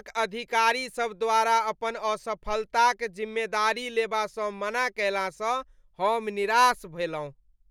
अधिकारी सब द्वारा अपन असफलताक जिम्मेदारी लेबासँ मना कयलासँ हम निराश भेलहुँ ।